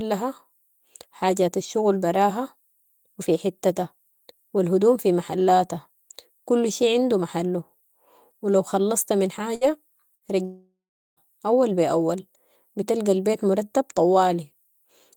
محلها. حاجات الشغل براها وفي حتتها والهدوم في محلاتها، كل شي عندو محلو، ولو خلصت من حاجه رجعها اول بي اول بتلقي البيت مرتب طوالي.